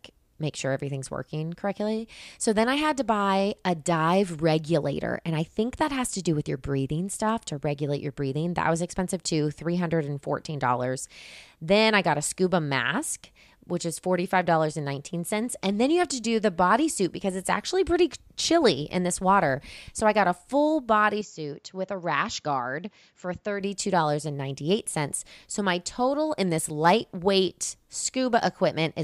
make sure everything's working correctly. So then I had to buy a dive regulator, and I think that has to do with your breathing stuff to regulate your breathing. That was expensive too, three hundred and fourteen dollars. Then I got a scuba mask which is $45.19. And then you have to do the bodysuit because it's actually pretty chilly in this water. So I got a full bodysuit with a rash guard for $32.98. So my total in this lightweight scuba equipment is